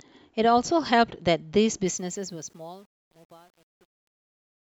IT also helped that these businesses were small mobile and could move at